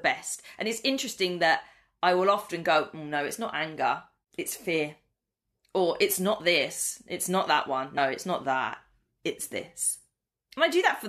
best. And it's interesting that I will often go, mm, no, it's not anger, it's fear. Or it's not this, it's not that one. No, it's not that, it's this. And I do that for